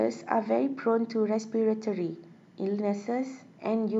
are very prone to respiratory illnesses and you